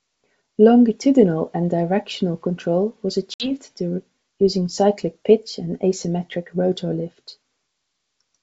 Longitudinal and directional control was achieved using cyclic pitch and asymmetric rotor lift.